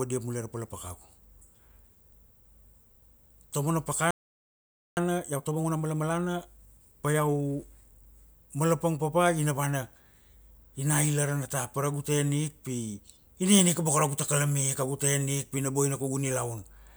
vadiop mulai ra pala pakagu. Taumana pakana iau tavangun a malamalana, pa iau malapang papa ina vana, ina ila ara na ta paragu ta ien ik pi ina en iga boko ra togu takalami ika otemit pina boina ka kaugu nilaun,